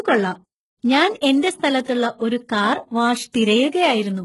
കൊള്ളാം! ഞാൻ എന്‍റെ സ്ഥലത്തുള്ള ഒരു കാർ വാഷ് തിരയുകയായിരുന്നു.